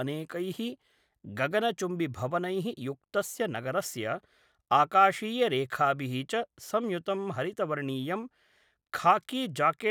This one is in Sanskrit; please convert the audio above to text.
अनेकैः गगनचुम्बिभवनैः युक्तस्य नगरस्य आकाशीयरेखाभिः च संयुतं हरितवर्णीयं खाकीजाकेट्